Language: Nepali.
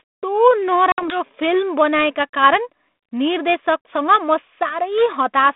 यस्तो नराम्रो फिल्म बनाएका कारण निर्देशकसँग म साह्रै हताश